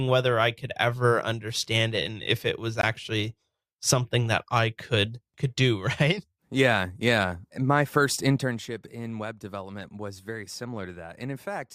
whether I could ever understand it and if it was actually something that I could could do. Right. Yeah, yeah. My first internship in web development was very similar to that. And in fact,